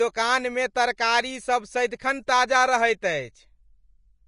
दोकानमे तरकारीसभ सदिखन ताजा रहैत अछि।